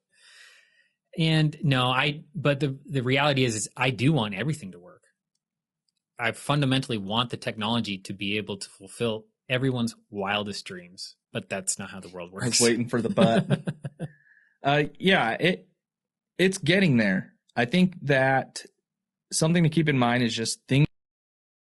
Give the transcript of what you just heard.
And no, I but the the reality is is I do want everything to work. I fundamentally want the technology to be able to fulfill everyone's wildest dreams, but that's not how the world works. Just waiting for the but. uh, yeah, it it's getting there. I think that something to keep in mind is just things